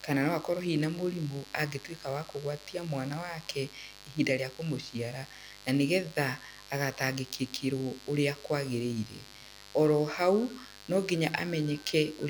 kana no akorwo hihi na mũrimũ angĩtuĩka wa kũgwatia mwana wake, ihinda rĩa kũmũciara. Na nĩgetha agatangĩkĩkĩrwo ũrĩa kwagĩrĩire. Oro hau, no nginya amenyeke